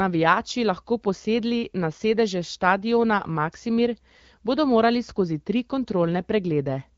navijači lahko posedli na sedeže štadiona Maksimir, bodo morali skozi tri kontrolne preglede.